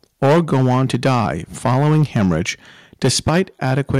or go on to die following hemorrhage despite adequate